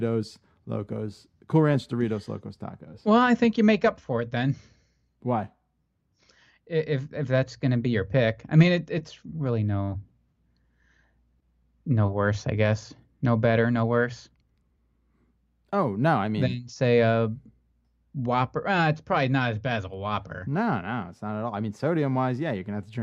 Doritos Locos Cool Ranch Doritos Locos Tacos. Well, I think you make up for it then. Why? If if that's going to be your pick, I mean, it, it's really no no worse, I guess. No better, no worse. Oh no, I mean than say a Whopper. Uh, it's probably not as bad as a Whopper. No, no, it's not at all. I mean, sodium wise, yeah, you're gonna have to drink